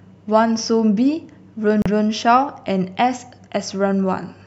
Wan Soon Bee Run Run Shaw and S Iswaran